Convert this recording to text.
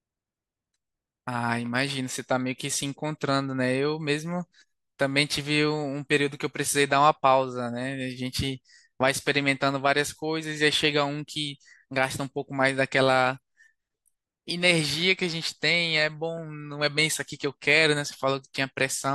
Ah, imagino, você tá meio que se encontrando, né? Eu mesmo também tive um um período que eu precisei dar uma pausa, né? A gente vai experimentando várias coisas e aí chega um que gasta um pouco mais daquela energia que a gente tem, é bom, não é bem isso aqui que eu quero, né? Você falou que tinha pressão